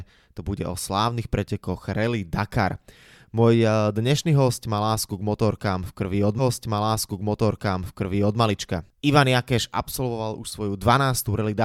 to bude o slávnych pretekoch Rally Dakar. Môj eh, dnešný host má lásku k motorkám v krvi od malička. Ivan Jakeš absolvoval už svoju 12. rally